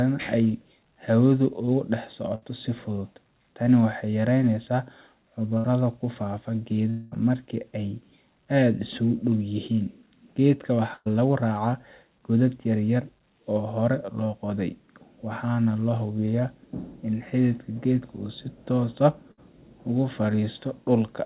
ay hawadu ugu dhex socoto si fudud. Tani waxay yareynaysaa cudurrada ku faafa geedaha markii ay aad isugu dhow yihiin. Geedka waxaa lagu raraa godad yaryar oo hore loo qoday, waxaana la hubiyaa in xididka geedku uu si toos ah ugu fariisto dhulka,